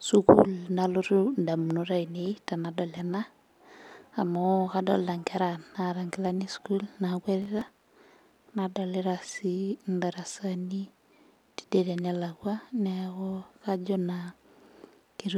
Sukuul nalotu indamunot ainei tenadol ena amu kadolta inkera naata inkilani esukuul nakwetita nadolita sii indarasani tidie tenelakua neeku kajo naa